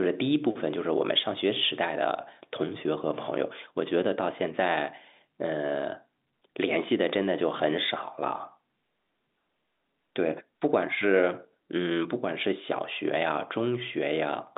是第一部分就是我们上学时代的同学和朋友，我觉得到现在，呃，联系的真的就很少了。对，不管是嗯，不管是小学呀、中学呀、